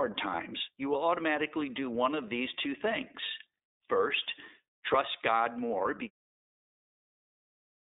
times, you will automatically do one of these two things. First, trust God more because you have experienced His